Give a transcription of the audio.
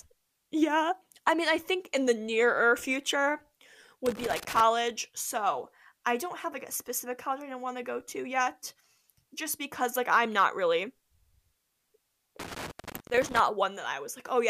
yeah, I mean, I think in the nearer future would be like college. So I don't have like a specific college I want to go to yet just because like I'm not really there's not one that I was like, oh yeah,